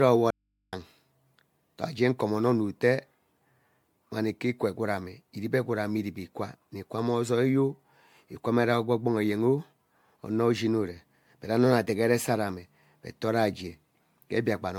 imuroiwo taraje ukomo nne ono ete wan ike akwaa ame rip ikwaa nne kwaa me ozoi nne kwame rai ogbugbum eten oh owo we ushini uve but ano nna degere sara eme, but toraje ke biakpan